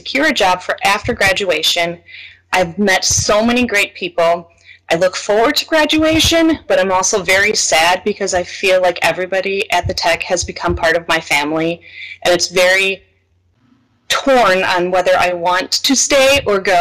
secure a job for after graduation. I've met so many great people. I look forward to graduation, but I'm also very sad because I feel like everybody at the tech has become part of my family. And it's very torn on whether I want to stay or